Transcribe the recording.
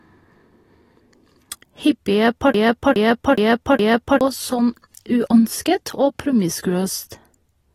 Hyppige som uønsket og promiskuøst.